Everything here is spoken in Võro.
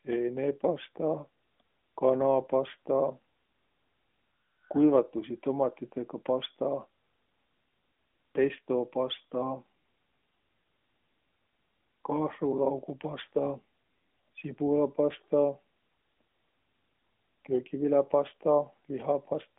Seenpasta, kanapasta, kuivatõduisi tomatidõga pasta, pestopasta, kahrulaugupasta, sibulapasta.